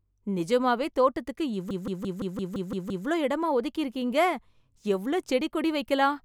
நிஜமாவே தோட்டத்துக்கு இவ்ளோ இடமா ஒதுக்கி இருக்கீங்க. எவ்ளோ செடி கோடி வைக்கலாம்.